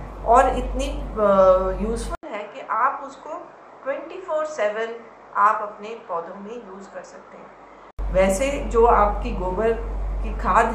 और इतनी यूज़फुल है कि आप उसको 24/7 आप अपने पौधों में यूज़ कर सकते हैं वैसे जो आपकी गोबर की खाद